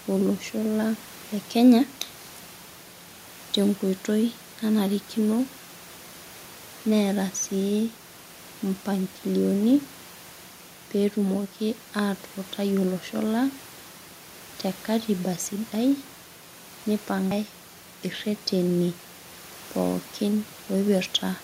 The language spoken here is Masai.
olosho lang le kenya tenkoitoi nanarikino neeta si moangoni petumoki atuutai olosho lang te katiba sidai nipangae ireteni oipirta